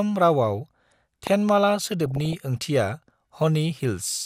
रावआव 'थेनमाला' सोदोबनि ओंथिया 'हनी हिल्स'।